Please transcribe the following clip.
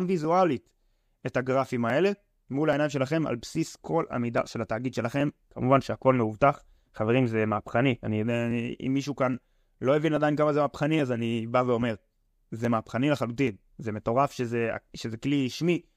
ויזואלית את הגרפים האלה, מול העיניים שלכם על בסיס כל המידע של התאגיד שלכם. כמובן שהכל מאובטח. חברים, זה מהפכני. אני, אני, אם מישהו כאן לא הבין עדיין כמה זה מהפכני, אז אני בא ואומר, זה מהפכני לחלוטין. זה מטורף שזה, שזה כלי רשמי